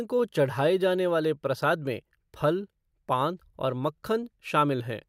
को चढ़ाए जाने वाले प्रसाद में फल, पान और मक्खन शामिल हैं।